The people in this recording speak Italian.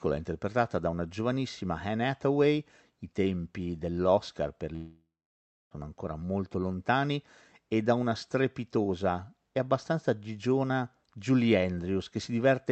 interpretata da una giovanissima Anne Hathaway, i tempi dell'Oscar per Le sono ancora molto lontani, e da una strepitosa e abbastanza gigiona Julie Andrews, che si diverte